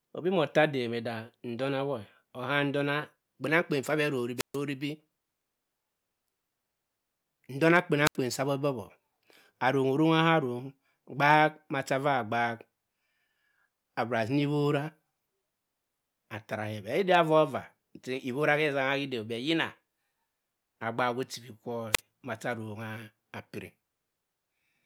obi mo otta adaam dat ndona wo oham ndona kpenamkpen fa bhe arori arori bi ndona kpenamkpen sa abhe abob'o aronga oronga ka arong gbaak ma cha ava agbaak, abiri asima iwora attara ke but idia avaa-ovaa che iwora ke esanga ide-o but yina agbaak ochibi kwoh-e macha arrong apiri